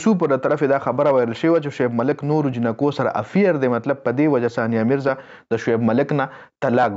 سوپر د طرف دا خبره وایرل شوه چې شعیب ملک نور جنکو سره افیر دی مطلب په دې وجه سانیا مرزا د شعیب ملک نه طلاق